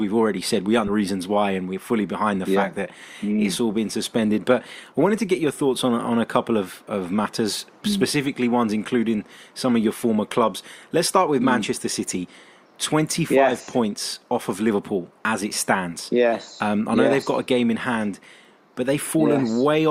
we've already said, we understand reasons why, and we're fully behind the yeah. fact that mm. it's all been suspended. But I wanted to get your thoughts on on a couple of of matters, mm. specifically ones including some of your former clubs. Let's start with mm. Manchester City. 25 yes. points off of Liverpool as it stands. Yes. Um, I know yes. they've got a game in hand, but they've fallen yes. way